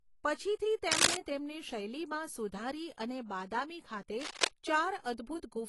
પછીથી તેમણે તેમની શૈલીમાં સુધારી અને બાદામી ખાતે ચાર અદભૂત